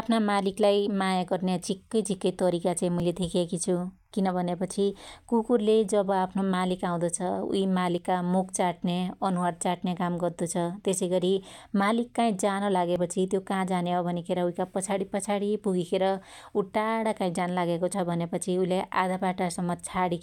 आफ्ना मालीकलाई माया गर्नया झीक्कै झीक्कै तरीका चाहि मुईले धेक्याकी छु । कीन भन्यापछि कुकुरले जब आफ्नो मालीक आउदो छ उई मालीकका मुख चाट्न्या अनुहार चाट्न्या काम गद्दो छ । त्यसैगरी मालीक काहि जान लाग्यापछि त्यो काजान्या हो भनीखेर तउईका पछाडी पछाडी पुगीखेर उ काई टाडा जान्लाग्याको छ भन्यापछी उईलाई आधाबाटा सम्म छाडीखेर